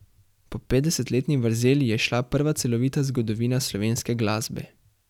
Po petdesetletni vrzeli je izšla prva celovita zgodovina slovenske glasbe.